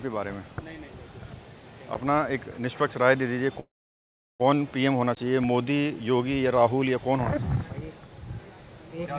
के बारे में अपना एक निष्पक्ष राय दे दीजिए कौन पीएम होना चाहिए मोदी योगी या राहुल या कौन होना